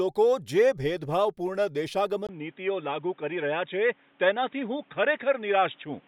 લોકો જે ભેદભાવપૂર્ણ દેશાગમન નીતિઓ લાગુ કરી રહ્યા છે તેનાથી હું ખરેખર નિરાશ છું.